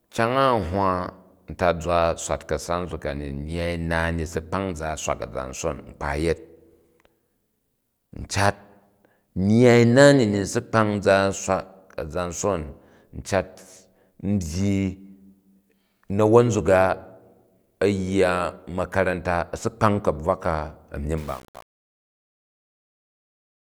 kyang a n hwa tazwa swal ka̱sa nzuk a ni, nyyai naa ni si kpang za swak a̱zanson, nkpa yet. N cat nyyai na ni ni si kpang za swak a̱zanbon, n cat n byyi, na̱won nzuk a̱ yya ma̱karanta a̱ si kpang kabvwa ka a̱ myim ban kpang ni. Ba konzan